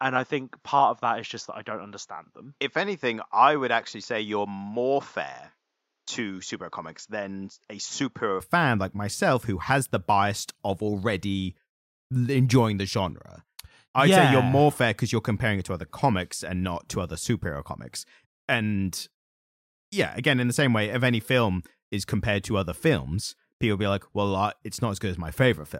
And I think part of that is just that I don't understand them. If anything, I would actually say you're more fair to superhero comics than a superhero fan like myself who has the bias of already enjoying the genre. I'd yeah. say you're more fair because you're comparing it to other comics and not to other superhero comics. And yeah, again, in the same way of any film, is compared to other films, people be like, well, it's not as good as my favorite